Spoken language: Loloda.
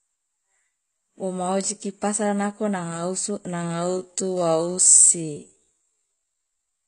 woma ojiki pasala nako nanga utu wa usi